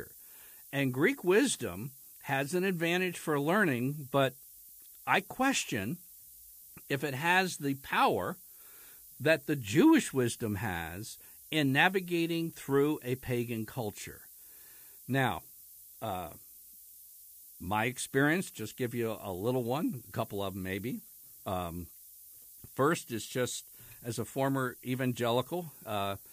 And Greek wisdom has an advantage for learning, but I question if it has the power that the Jewish wisdom has in navigating through a pagan culture. Now, uh, my experience, just give you a little one, a couple of them maybe. Um, First is just as a former evangelical, uh,